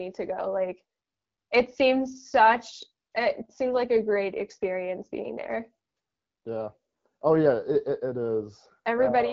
need to go. Like, it seems such, it seemed like a great experience being there. Yeah. Oh, yeah, it, it, it is. Everybody uh,